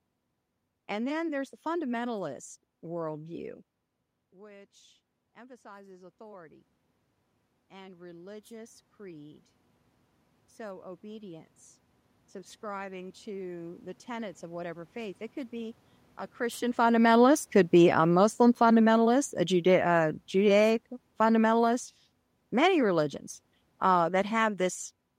And then there's the fundamentalist worldview, which emphasizes authority and religious creed. So obedience, subscribing to the tenets of whatever faith. It could be a Christian fundamentalist, could be a Muslim fundamentalist, a Juda- uh, Judaic fundamentalist, many religions uh, that have this